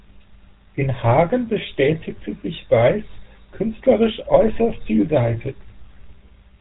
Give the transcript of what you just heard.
In Hagen betätigte sich Weiß künstlerisch äußerst vielseitig.